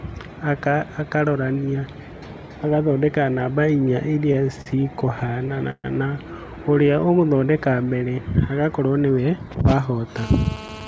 akarorania, agathondeka namba inya iria cikũhanana na ũrĩa ũgũthondeka mbere agakorwo nĩwe wahota.